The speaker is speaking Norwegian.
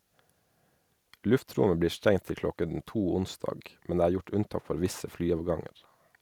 Luftrommet blir stengt til kl. 02 onsdag, men det er gjort unntak for visse flyavganger.